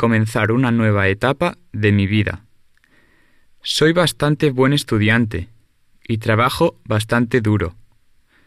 comenzar una nueva etapa de mi vida. Soy bastante buen estudiante y trabajo bastante duro.